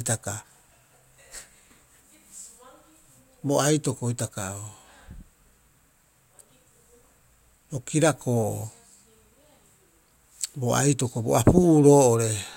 hitaka, bo aitoko hitaka oo bo kirako'o oo, bo aitoko bo apu'uu roo'ore.